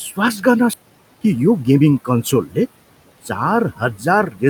विश्वास गर्न कि यो गेमिङ कन्सोलले चारहजार